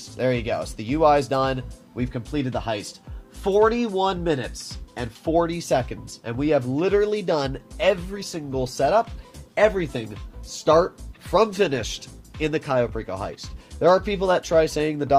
There you go. So the UI's done. We've completed the heist. 41 minutes and 40 seconds. And we have literally done every single setup, everything, start from finished in the Cayo Perico heist. There are people that try saying the